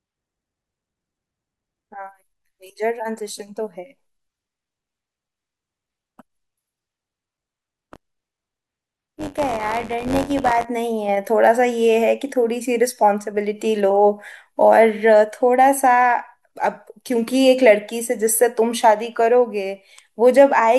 हाँ major transition तो है ठीक है यार डरने की बात नहीं है थोड़ा सा ये है कि थोड़ी सी रिस्पॉन्सिबिलिटी लो और थोड़ा सा अब क्योंकि एक लड़की से जिससे तुम शादी करोगे वो जब आएगी